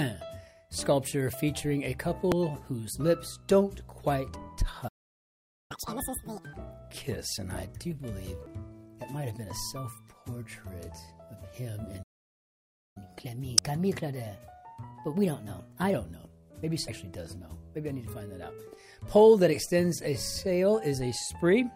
sculpture featuring a couple whose lips don't quite touch. And this is the kiss. And I do believe that might have been a self portrait of him and Camille, Camille Claudel. But we don't know. I don't know. Maybe someone actually does know. Maybe I need to find that out. Pole that extends a sail is a spree.